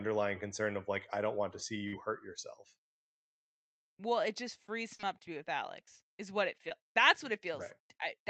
underlying concern of like I don't want to see you hurt yourself. Well, it just frees him up to be with Alex. Is what it feels. That's what it feels. Right. I,